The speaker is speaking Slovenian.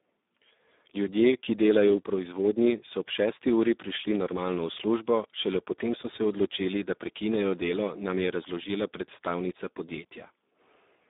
Ljudje, ki delajo v proizvodnji, so ob šesti uri prišli normalno v službo, šele potem so se odločili, da prekinejo delo, nam je razložila predstavnica podjetja.